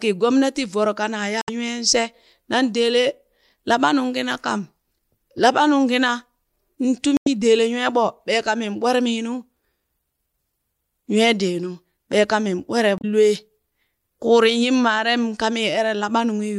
gomanati voro ka naa yia nyween she, nan deele, laɓanung kina kam, laɓanung kina ntumi dele nyweeɓo beeka min ɓwermiinu, nywee deenu, ɓeeka min ɓwereɓo, lwee, kuurin yin maaren ka mi ere laɓanunghin